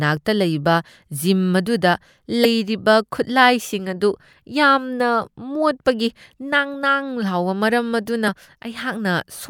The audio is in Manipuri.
ꯃꯅꯥꯛꯇ ꯂꯩꯕ ꯖꯤꯝ ꯑꯗꯨꯗ ꯂꯩꯔꯤꯕ ꯈꯨꯠꯂꯥꯏꯁꯤꯡ ꯑꯗꯨ ꯌꯥꯝꯅ ꯃꯣꯠꯄꯒꯤ ꯅꯥꯡ ꯅꯥꯡ ꯂꯥꯎꯕ ꯃꯔꯝ ꯑꯗꯨꯅ ꯑꯩꯍꯥꯛꯅ